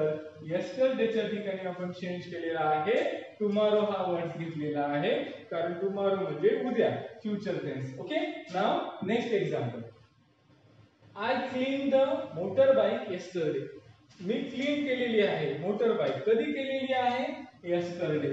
डेच्या ठिकाणी आपण चेंज केलेला आहे टुमारो हा वर्ड घेतलेला आहे कारण टुमारो म्हणजे उद्या future tense okay now next example I clean the motorbike yesterday मी क्लीन केलेली आहे मोटर बाईक कधी केलेली आहे डे